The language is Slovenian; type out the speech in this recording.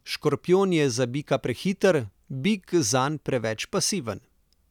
Škorpijon je za bika prehiter, bik zanj preveč pasiven.